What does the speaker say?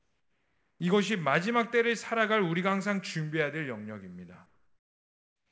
이것이 마지막 때를 살아갈 우리가 항상 준비해야 될 영역입니다.